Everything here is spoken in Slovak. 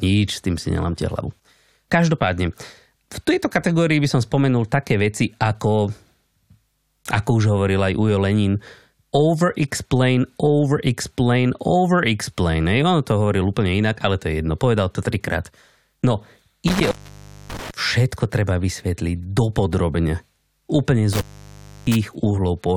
Nič, s tým si nelámte hlavu. Každopádne, v tejto kategórii by som spomenul také veci ako, ako už hovoril aj Ujo Lenin, over-explain, over-explain, over-explain. Hej. On to hovoril úplne inak, ale to je jedno. Povedal to trikrát. No, Všetko treba vysvetliť dopodrobne. Úplne uhlov